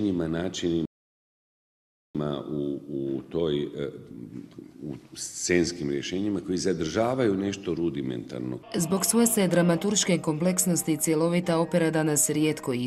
načinima u, u toj, e, u scenskim rješenjima koji zadržavaju nešto rudimentarno. Zbog svoje se dramaturške kompleksnosti cjelovita opera danas rijetko